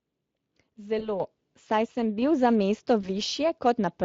Zelo, saj sem bil za mesto višje kot na